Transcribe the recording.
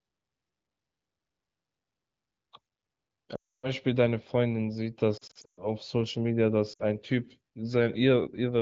Äh, Beispiel deine Freundin sieht das auf Social Media, dass ein Typ sein, ihr, ihre,